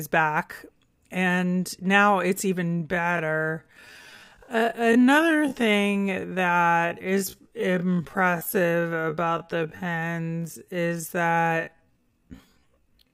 back. And now it's even better. A- another thing that is impressive about the Pens is that